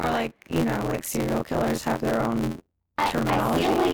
like you know, like serial killers have their own I, terminology? I feel like